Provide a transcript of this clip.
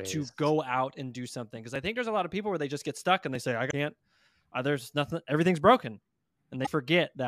to go out and do something. Because I think there's a lot of people where they just get stuck and they say, "I can't. Uh, there's nothing. Everything's broken," and forget